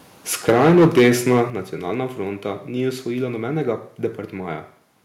Skrajno desna Nacionalna fronta ni osvojila nobenega departmaja.